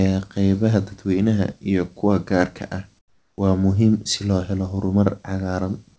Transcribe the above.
qaybaha dadweynaha iyo kuwa gaarka ah waa muhiim si loo helo horumar cagaaran.